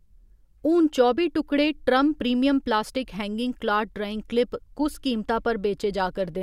हून चौबी टुकड़े ट्रम premium plastic hanging cloth drying clip कुस कीमता पर बेचे जा करदे